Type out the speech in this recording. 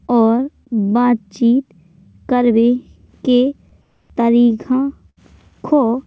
और बातचीत करबे के तरीका को